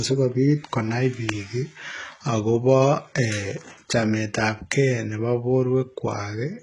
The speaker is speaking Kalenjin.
asikobiit konai biik agobo chametaab gei nebo boruek kwaak